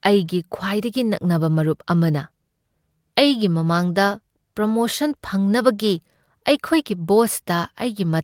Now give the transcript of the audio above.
ꯑꯩꯒꯤ ꯈ꯭ꯋꯥꯏꯗꯒꯤ ꯅꯛꯅꯕ ꯃꯔꯨꯞ ꯑꯃꯅ ꯑꯩꯒꯤ ꯃꯃꯥꯡꯗ ꯄ꯭ꯔꯣꯃꯣꯁꯟ ꯐꯪꯅꯕꯒꯤ ꯑꯩꯈꯣꯏꯒꯤ ꯕꯣꯁꯇ ꯑꯩꯒꯤ